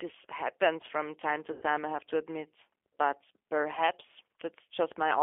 This happens from time to time, I have to admit. But perhaps that's just my